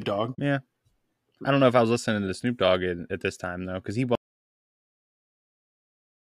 Dogg. Yeah. I don't know if I was listening to Snoop Dogg in, at this time though, because he